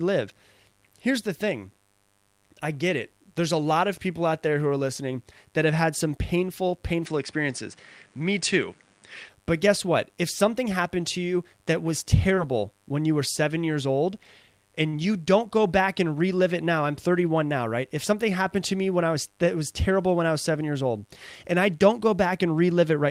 relive? Here's the thing I get it there's a lot of people out there who are listening that have had some painful, painful experiences. Me too. But guess what? If something happened to you that was terrible when you were seven years old, and you don't go back and relive it now. I'm 31 now, right? If something happened to me when I was that was terrible when I was 7 years old and I don't go back and relive it right